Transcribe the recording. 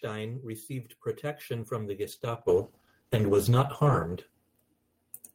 received protection from the Gestapo and was not harmed.